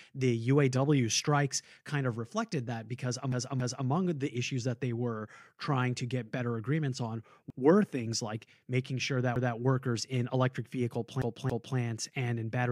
The UAW strikes kind of reflected that because among the issues that they were trying to get better agreements on were things like making sure that workers in electric vehicle plants and in battery